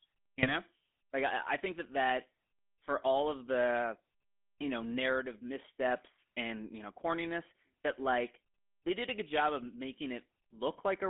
You know, like I, I think that that for all of the you know narrative missteps and you know corniness that like they did a good job of making it look like a